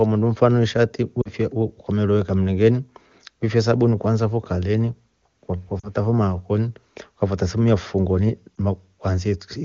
nguo mfano ishati ukameroweka mringeni we fia sabuni kwansa fo kaleni, ukafata fo maakoni, ukafata sehemu ya fifungoni ukaansia